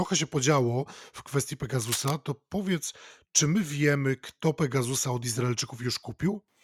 się podziało w kwestii Pegasusa, to powiedz, czy my wiemy, kto Pegasusa od Izraelczyków już kupił?